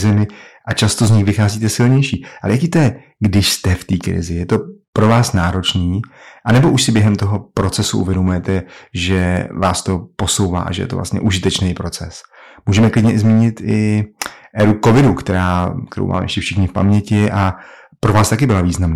krizemi a často z nich vycházíte silnější. Ale jaký to je, když jste v té krizi? Je to pro vás náročný? A nebo už si během toho procesu uvědomujete, že vás to posouvá, že je to vlastně užitečný proces? Můžeme klidně zmínit i éru covidu, která, kterou máme ještě všichni v paměti a pro vás taky byla významná.